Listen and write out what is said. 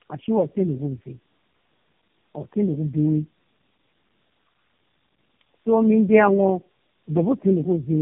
asi weya tsindi ku zeĩ awu tsindi ku bewe somi deyangɔ dɔpu tsindi ku ze